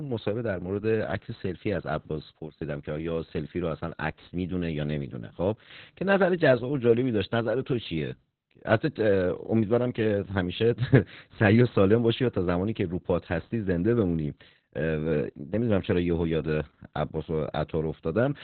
اون مصاحبه در مورد عکس سلفی از عباس پرسیدم که آیا سلفی رو اصلا عکس میدونه یا نمیدونه خب که نظر جذاب و جالبی داشت نظر تو چیه البته امیدوارم که همیشه سعی و سالم باشی یا تا زمانی که روپات هستی زنده بمونی نمیدونم چرا یهو یاد عباس و عطار افتادم